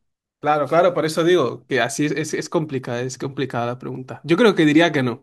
Claro, claro, por eso digo que así es, es, es complicada, es complicada la pregunta. Yo creo que diría que no.